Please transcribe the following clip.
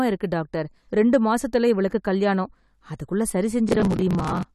இருக்கு டாக்டர். ரெண்டு மாசத்துல இவளுக்கு கல்யாணம், அதுக்குள்ள சரிசெஞ்சிட முடியுமா?